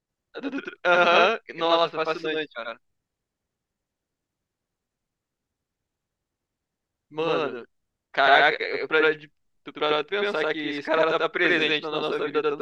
é do Tru- Aham. Nossa, fascinante, cara. Mano, caraca, é pra, de- tu- pra tu pensar que esse cara tá presente na nossa vida há tanto